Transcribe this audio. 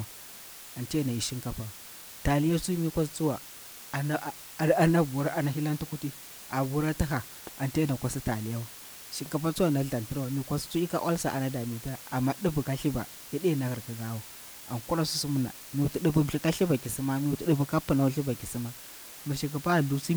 anti yana bir shinkafa wa. Taliya mi kwas tsuwa ana hilanti kuti, a vura tiha, anti yana kwas taliya wa, shinkafa tsuwa a ɗena than tirawa, amma ɗiva ka thliva ya ɗena ɦirkikawa, an kura susumirna, mi wuti divir mthli ki sirna, mi shinkafa hathu tsuwa